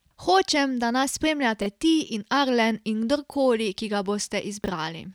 Hočem, da nas spremljate ti in Arlen in kdorkoli, ki ga boste izbrali.